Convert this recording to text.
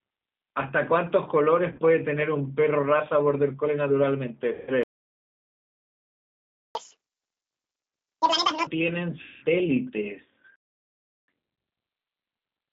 ¿Hasta cuántos colores puede tener un perro raza border collie naturalmente? Tres. ¿Qué planetas no tienen satélites?